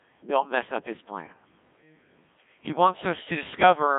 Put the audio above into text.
don't mess up his plan. He wants us to discover